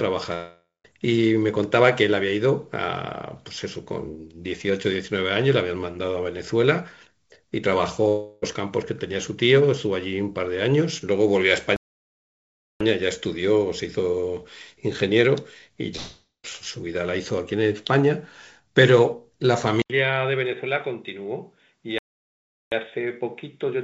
trabajar. Y me contaba que él había ido a, pues eso, con 18 19 años, le habían mandado a Venezuela y trabajó los campos que tenía su tío, estuvo allí un par de años, luego volvió a España, ya estudió, se hizo ingeniero y pues su vida la hizo aquí en España, pero la familia de Venezuela continuó y hace poquito yo tuve ocasión de conocer a uno de los,